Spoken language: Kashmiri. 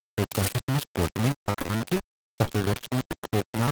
سوٚت گاشس منز کوچہ منزۍ پكان چھِ ، تصورس منز چھِ خوفناك